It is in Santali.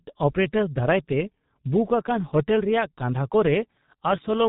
ᱚᱯᱟᱨᱮᱴᱟᱨ ᱫᱟᱨᱟᱭ ᱛᱮ ᱵᱩᱠ ᱟᱠᱟᱱ ᱦᱳᱴᱮᱞ ᱨᱮᱭᱟᱜ ᱠᱟᱸᱫᱷᱟ ᱠᱚᱨᱮ ᱟᱸᱨᱥᱳᱞᱟᱣᱟᱜ